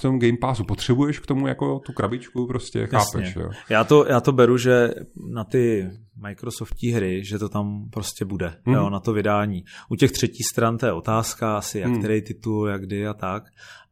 v tom Game Passu, potřebuješ k tomu jako tu krabičku prostě, chápeš. Jo? Já, to, já to beru, že na ty Microsoftí hry, že to tam prostě bude, hmm. jo, na to vydání. U těch třetí stran to je otázka asi, jak hmm. který titul, jak kdy a tak,